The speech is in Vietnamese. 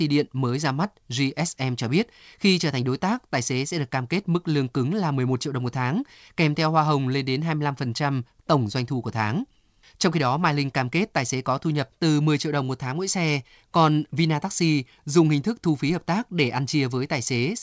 điện mới ra mắt GSM cho biết, khi trở thành đối tác, tài xế sẽ được cam kết mức lương cứng là 11 triệu đồng một tháng, kèm theo hoa hồng lên đến 25% tổng doanh thu của tháng. Trong khi đó, Mai Linh cam kết tài xế có thu nhập từ 10 triệu đồng một tháng mỗi xe, còn Vina Taxi dùng hình thức thu phí hợp tác để ăn chia với tài xế